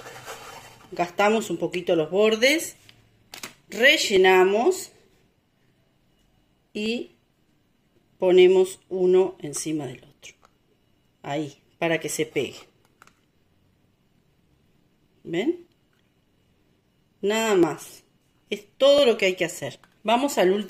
Gastamos un poquito los bordes. Rellenamos. Y ponemos uno encima del otro. Ahí, para que se pegue. ¿Ven? Nada más. Es todo lo que hay que hacer. Vamos al último